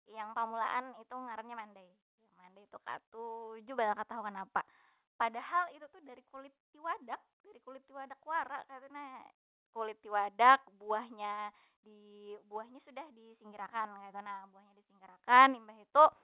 Yang pamulaan itu ngarannya mandai. Mandai itu katuju banar katahu kanapa. Padahal itu tu dari kulit tiwadak, dari kulit tiwadak wara kaytu nah. Kulit tiwadak, buahnya di, buahnya sudah disingkir akan kaytu nah. Buahnya disingkir akan, imbah itu